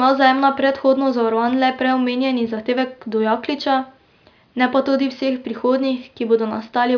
ima Vzajemna predhodno zavarovan le prej omenjeni zahtevek do Jakliča, ne pa tudi vseh prihodnjih, ki bodo nastali